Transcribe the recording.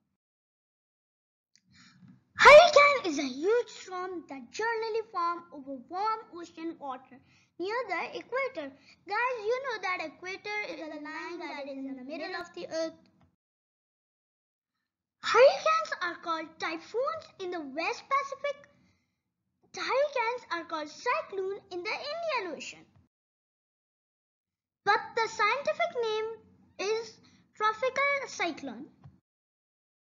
Hurricane is a huge storm that generally forms over warm ocean water near the equator. Guys, you know that equator is a line that is in the middle of the earth. Hurricanes are called typhoons in the West Pacific hurricanes are called cyclone in the Indian Ocean. But the scientific name is tropical cyclone.